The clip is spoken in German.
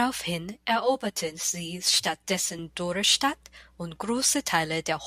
Daraufhin eroberten sie stattdessen Dorestad und große Teile der